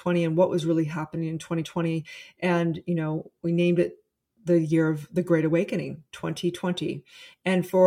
and what was really happening in 2020 and you know we named it the year of the great awakening 2020 and for